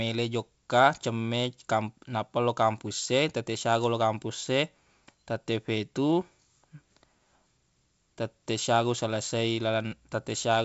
meleq jokka cemme kam- nappa lo kampus e tetteq siaga ulau kampus e tetteq fetu tetteq siaga uselesai lalen- tetteq siaga